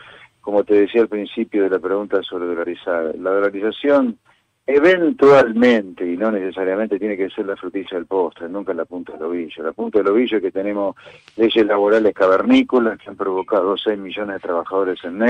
como te decía al principio de la pregunta sobre dolarizar, la dolarización eventualmente y no necesariamente tiene que ser la frutilla del postre, nunca la punta del ovillo. La punta del ovillo es que tenemos leyes laborales cavernícolas que han provocado 6 millones de trabajadores en